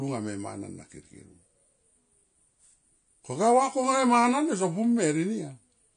lunga me mena na kirkir ko ga va konga e mana ni sompu mer eni ma